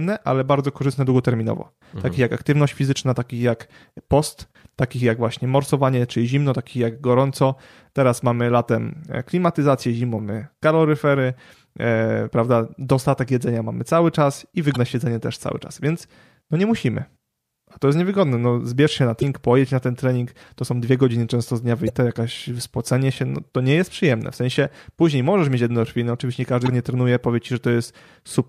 ale bardzo korzystne długoterminowo. Mhm. Takich jak aktywność fizyczna, takich jak post, takich jak właśnie morsowanie, czyli zimno, takich jak gorąco. Teraz mamy latem e, klimatyzację, zimą mamy kaloryfery, e, prawda? Dostatek jedzenia mamy cały czas i wygodne siedzenie też cały czas, więc no nie musimy. A to jest niewygodne. No, zbierz się na trening, pojedź na ten trening, to są dwie godziny często z dnia wyjęte, jakaś spocenie się, no, to nie jest przyjemne. W sensie później możesz mieć endorfiny, oczywiście nie każdy, regularnie trenuje, powie ci, że to jest super.